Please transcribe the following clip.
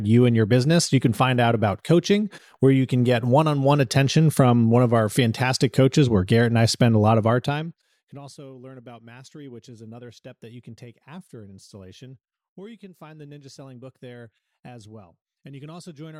you and your business. You can find out about coaching, where you can get one on one attention from one of our fantastic coaches, where Garrett and I spend a lot of our time. You can also learn about mastery, which is another step that you can take after an installation, or you can find the Ninja Selling book there as well. And you can also join our